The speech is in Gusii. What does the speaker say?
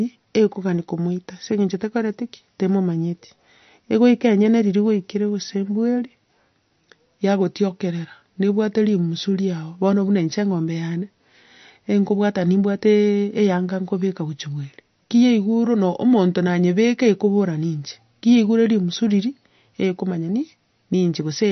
ekogania komoita, ase eng'encho ekereti ki? Temomanyeti, egoika enyene riria gwaikire gose bwe eeri, yagotiokerera, nebwate rimusu riago. Bono buna inche, eng'ombe yane, enkobwata, nimbwatee eyanga nkobeka gochia bwe eeri. Ki yaigure no- omonto nanyebeka ekobora inche. Ki yaigure rimusu riria, eekomanya ni- inche, gose